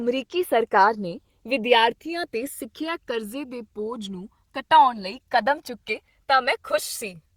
ਅਮਰੀਕੀ ਸਰਕਾਰ ਨੇ ਵਿਦਿਆਰਥੀਆਂ 'ਤੇ ਸਿੱਖਿਆ ਕਰਜ਼ੇ ਦੇ ਬੋਝ ਨੂੰ ਘਟਾਉਣ ਲਈ ਕਦਮ ਚੁੱਕੇ ਤਾਂ ਮੈਂ ਖੁਸ਼ ਸੀ।